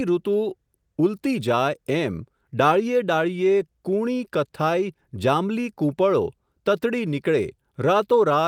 ઋતુ, ઉલતી જાય, એમ, ડાળીએ ડાળીએ, કૂણી કથ્થાઈ, જાંબલી કૂંપળો, તતડી નીકળે, રાતોરાત,